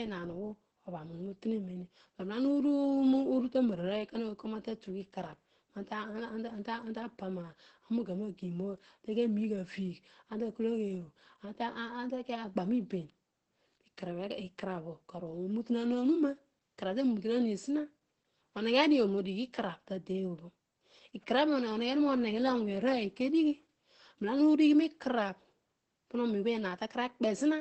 enaan obho obharo oruna oteneneni ibla ana iru tero ara rooy obho kana ughol ana tatugh ikanagh panta onta parlo anuven ekigh ooy takiabigh avigh enta kologh eru antaki agbamibeh ikarad ikarabh okaar teniltah aavi ini zina okeeghe dio nodighi ikarebh tade obhobho ikarabh oreghe dia inoheghe anoony arooy kedighi molo ana udighi mikarabh pana onuri obho ehaan takarakpezino